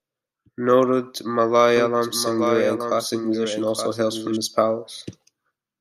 Noted Malayalam singer and classical musician also hails from this palace.